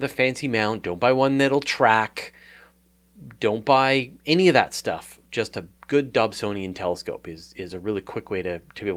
a fancy mount. Don't buy one that'll track. Don't buy any of that stuff. Just a good Dobsonian telescope is is a really quick way to to be able